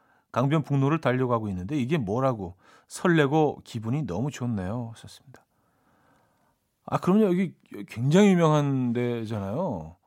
강변북로를 달려가고 있는데 이게 뭐라고 설레고 기분이 너무 좋네요. 썼습니다. 아, 그럼요. 여기 굉장히 유명한 데잖아요.